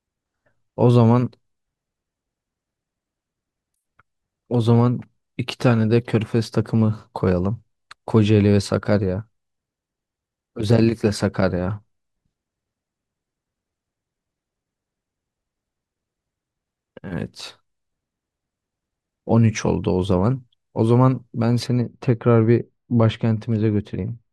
O zaman o zaman iki tane de Körfez takımı koyalım. Kocaeli ve Sakarya. Özellikle Sakarya. Evet. 13 oldu o zaman. O zaman ben seni tekrar bir başkentimize götüreyim.